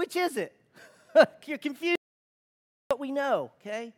Which is it? You're confusing what we know, okay?